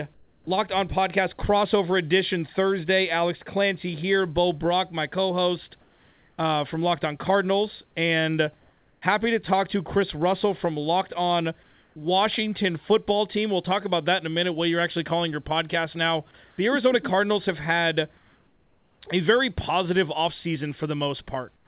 Locked On Podcast crossover edition Thursday. Alex Clancy here, Bo Brock, my co host uh, from Locked On Cardinals, and happy to talk to Chris Russell from Locked On Washington football team. We'll talk about that in a minute, what you're actually calling your podcast now. The Arizona Cardinals have had a very positive offseason for the most part,